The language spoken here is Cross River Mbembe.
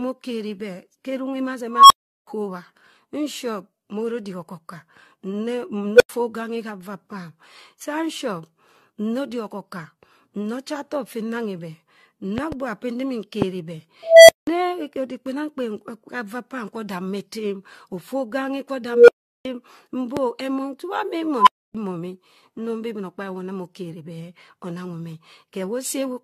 omo kheri bẹ khe eronghi ma sẹ eghowa. Inshọp, mo re odik ọkọka nne nno ofoganghi ha vaa pam. Sa inshop, inne odik ọkọka, nne ọchatọk fin nnaghi bẹ, nna agbugha p'intima nkeribẹ. Nne odikpenamkpen kwa avaa pam kwo odamim etem, ofot ghanghi kwo Mbo emọng cha iwa mmim mmom kin-momi. Inong bii ibinokpabi womo kheri bẹh onangum e ghẹwo osii ewu